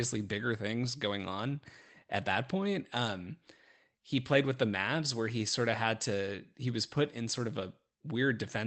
bigger things going on at that point. Um, he played with the Mavs where he sort of had to, he was put in sort of a weird